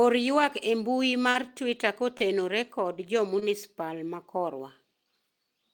or ywak e mbui mar twita kotenore kod jo munispol ma korwa